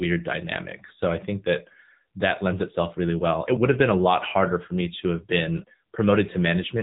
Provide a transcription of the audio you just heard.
weird dynamic so i think that that lends itself really well it would have been a lot harder for me to have been promoted to management